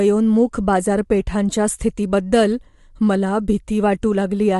उदयोन्मुख बाजारपेठांच्या स्थितीबद्दल मला भीती वाटू लागली